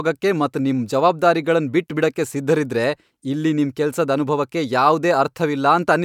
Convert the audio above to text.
ಹೋಗಕೆ ಮತ್ ನಿಮ್ ಜವಾಬ್ದಾರಿಗಳನ್ ಬಿಟ್ ಬಿಡಕ್ಕೆ ಸಿದ್ಧರಿದ್ದರೆ ಇಲ್ಲಿ ನಿಮ್ ಕೆಲ್ಸದ್ ಅನುಭವಕ್ಕೆ ಯಾವ್ದೇ ಅರ್ಥವಿಲ್ಲ ಅಂತ